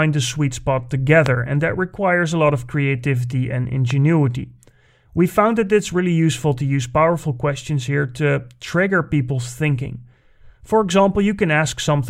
the sweet spot together, and that requires a lot of creativity and ingenuity. We found that it's really useful to use powerful questions here to trigger people's thinking. For example, you can ask something